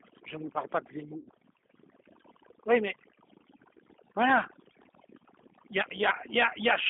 Je ne vous parle pas de Zemmour. Oui, mais voilà, il y a,